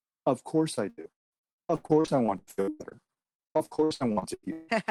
Of course I do. Of course I want to feel better. Of course I want to heal.